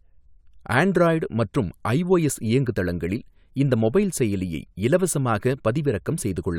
Android மற்றும் iOS இயங்குதளங்களில் இந்த மொபைல் செயலியை இலவசமாக பதிவிறக்கம் செய்து